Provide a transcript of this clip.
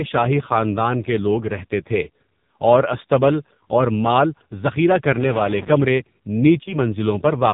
شاہی خاندان کے لوگ رہتے تھے، اور اصطبل اور مال ذخیرہ کرنے والے کمرے نچلی منزلوں پر